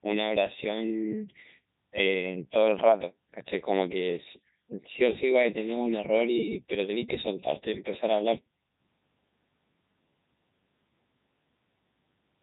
una oración eh, todo el rato, ¿cachai? Como que es, sí o sí va a tener un error y pero tenéis que soltarte y empezar a hablar.